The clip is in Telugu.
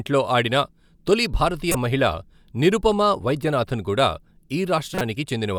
ఆడిన తొలి భారతీయ మహిళ నిరుపమా వైద్యనాథన్ కూడా ఈ రాష్ట్రానికి చెందినవారే.